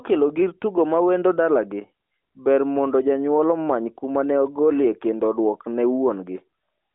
okelo gir tugo ma wendo dalagi, ber mondo janyuol omany kuma ne ogolie kendo oduokne wuongi.